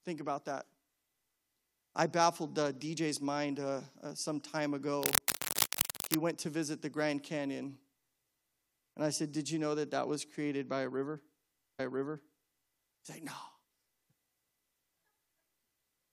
Think about that. I baffled uh, DJ's mind uh, uh, some time ago. He went to visit the Grand Canyon. And I said, Did you know that that was created by a river? He's like, No.